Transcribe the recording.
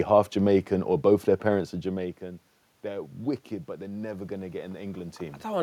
half Jamaican or both their parents are Jamaican. They're wicked, but they're never going to get in the England team. I don't